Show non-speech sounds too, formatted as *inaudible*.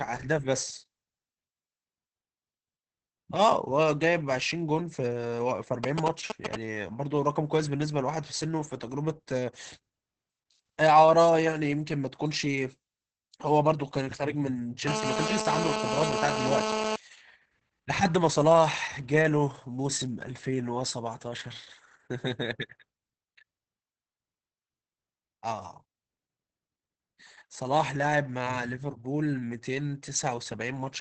على اهداف بس اه وجايب 20 جون في في 40 ماتش يعني برضو رقم كويس بالنسبه لواحد في سنه في تجربه آه، اعاره يعني يمكن ما تكونش هو برضو كان خارج من تشيلسي ما كانش لسه عنده الخبرات بتاعت دلوقتي لحد ما صلاح جاله موسم 2017 *laughs* اه صلاح لاعب مع ليفربول 279 ماتش